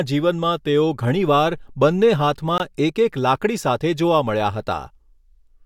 જીવનમાં તેઓ ઘણીવાર બન્ને હાથમાં એક એક લાકડી સાથે જોવા મળ્યા હતા.